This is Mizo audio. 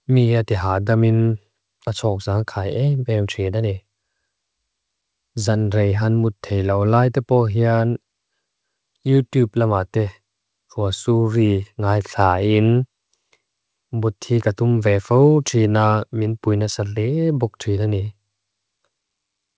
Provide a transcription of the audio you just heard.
mea de haa damin achok zaang khae beam treedane. Zan reihan mud thei lau lai te pohean, yu tube la maa teh. Rua su ri ngai thaa in, mud thi kathum vea phau tree naa min pui nasa lea bok treedane.